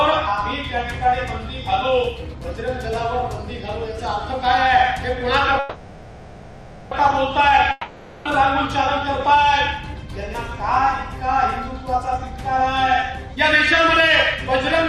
आम्ही त्या ठिकाणी बंदी घालो बजरंग दलावर बंदी घालू याचा अर्थ काय आहे हे कुणाकरता बोलताय धार्मिक चालन करताय त्यांना काय इतका हिंदुत्वाचा